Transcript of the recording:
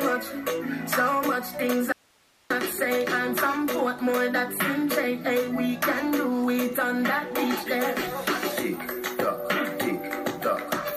much, so much things not say. I'm from Portmore, that's in J. Hey, we can do it on that beach there.